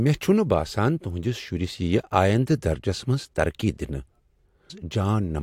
مے٘ چھُنہٕ باسان تُہندِس شُرِس یی آیندٕ درجس منز ترقی دنہٕ۔ جان